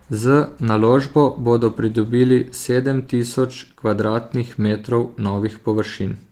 Z naložbo bodo pridobili sedem tisoč kvadratnih metrov novih površin.